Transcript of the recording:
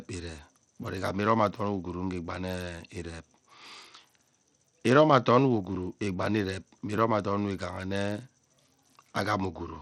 iree But igham iromadomwe ugwuru igha gee irep iromadem we ugwuru igbeme irep irom adom we ighaha ye mme agham ugwuru